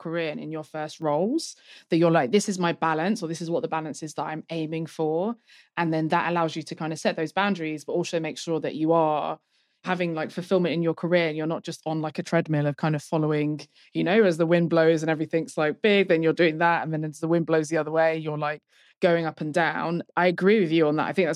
career and in your first roles, that you're like, this is my balance, or this is what the balance is that I'm aiming for. And then that allows you to kind of set those boundaries, but also make sure that you are having like fulfillment in your career and you're not just on like a treadmill of kind of following, you know, as the wind blows and everything's like big, then you're doing that. And then as the wind blows the other way, you're like going up and down. I agree with you on that. I think that's